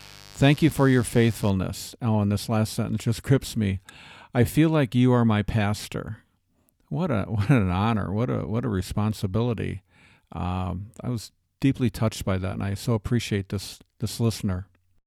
Thank you for your faithfulness. Oh, and this last sentence just grips me. I feel like you are my pastor. What a what an honor! What a what a responsibility! Um, I was deeply touched by that, and I so appreciate this this listener.